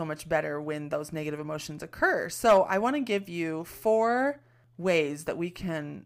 much better when those negative emotions occur. So, I want to give you four ways that we can